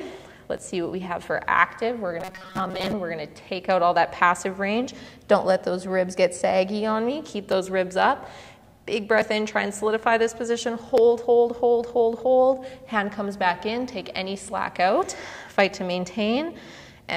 Let's see what we have for active. We're gonna come in, we're gonna take out all that passive range. Don't let those ribs get saggy on me. Keep those ribs up. Big breath in, try and solidify this position. Hold, hold, hold, hold, hold. Hand comes back in, take any slack out. Fight to maintain